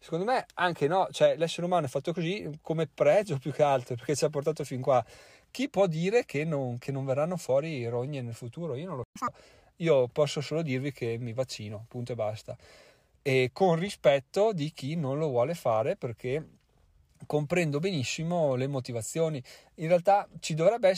secondo me anche no, cioè l'essere umano è fatto così come pregio più che altro perché ci ha portato fin qua. Chi può dire che non, che non verranno fuori rogne nel futuro? Io non lo so, io posso solo dirvi che mi vaccino, punto e basta. E con rispetto di chi non lo vuole fare perché comprendo benissimo le motivazioni. In realtà ci dovrebbe